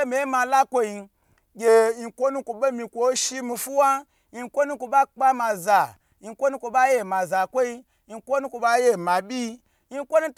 ye miye mala kwo yin gye yin kwonu ka wo bo mi kwo shi mi fuwa yinkwo nakwo oba kpa maza yinkwo nu kwo ba ye ma kwayi yinkwo kwo ba ye ma byi yi yinkwo nuto